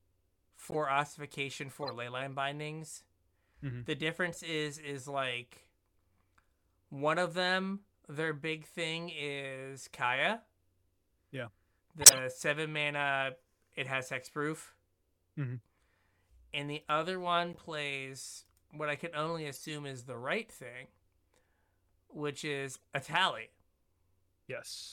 for ossification for leyline bindings. Mm-hmm. The difference is is like one of them, their big thing is Kaya. Yeah. The seven mana, it has sex Mm-hmm. And the other one plays what I can only assume is the right thing, which is Etali. Yes.